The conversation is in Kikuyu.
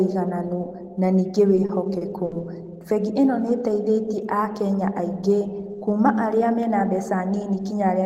ũigananu, na ningĩ wĩhokeku. Bengi ĩno nĩ ĩteithĩtie akenya aingĩ, kuma arĩa mena mbeca nini nginya arĩa